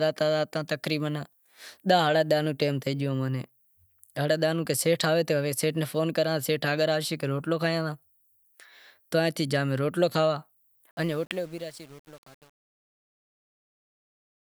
زاتا ڈاھ ہاڈا ڈاھ رو ٹیم تھئے گیو تو کہیں سیٹھ آوے تو سیٹھ ناں فون کراں اگر آوشے تو روٹلو کھاواں،